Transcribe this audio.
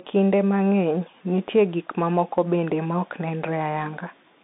kinde mang'eny, nitie gik mamoko bende ma ok nenre ayanga.